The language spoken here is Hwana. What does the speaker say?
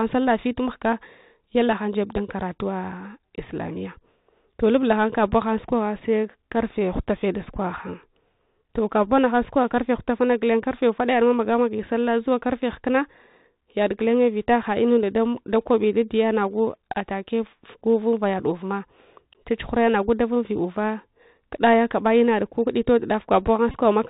sallah fit mahga yallah hang jeb dunkaraluwah lslamiya toh luslc hang kabonaghan sukogha sekarfe ghulafe dasukogha ghang toh kabowa naghag sukogh karfe ghuafona guleng lasrfe ufadana yadma guleng magamagi sallah karfe hulunna yad gulenye vit a had inunda dakobi daduya naguatake gu funva yad uvma chachughurays vunvi uva kudaya kabaya inad kukudi dot daf kasowa ghan sukoguma